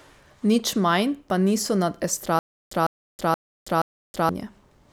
Nič manj pa niso nad estradnicami Srbkinje.